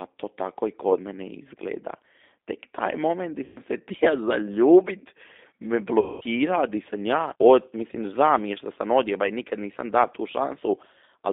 Pa to tako i kod mene izgleda. Tek taj moment di se tija zaljubit me blokira di sam ja. Od, mislim, znam je što sam odjeba i nikad nisam da tu šansu, ali